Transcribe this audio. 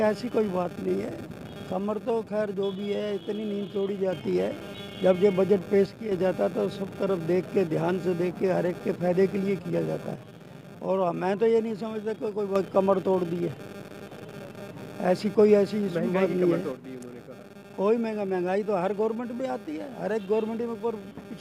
ऐसी कोई बात नहीं है कमर तो खैर जो भी है इतनी नींद तोड़ी जाती है जब ये बजट पेश किया जाता है तो सब तरफ देख के ध्यान से देख के हर एक के फायदे के लिए किया जाता है और मैं तो ये नहीं समझता कि कोई कमर तोड़ दी है ऐसी कोई ऐसी महंगाई नहीं कमर तोड़ दी कोई महंगा महंगाई तो हर गवर्नमेंट में आती है हर एक गवर्नमेंट में